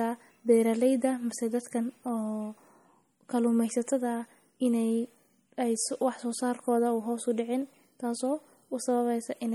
beerarleyda masee dadkan oo kalumaysatada inay ay su wax soosaarkooda u hooso dhicin taaso u sababaysa inay